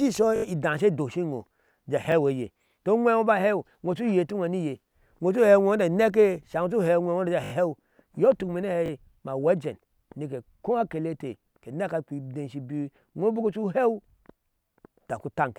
bajisuhu idea she doshino ja heiweye tua uwenwo bahi inwo suhetonwe riye? Wosu hei uwenwo ata neke shaya su hewo uwenwo atija heu yo ituk mena hei mahwejen nike ko akelete ke neka pwiide shi biwi nwobuku soheu, daku tanke